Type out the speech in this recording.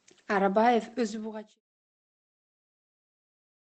Арабаев өзү буга чейин үч жыл аралыгында судья